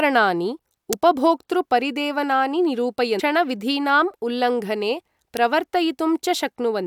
अभिकरणानि उपभोक्तृ परिदेवनानि निरूपयन्ति, संरक्षण विधीनाम् उल्लङ्घने प्रवर्तयितुं च शक्नुवन्ति।